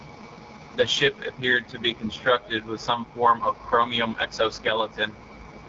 The ship appeared to be constructed with some form of chromium exoskeleton.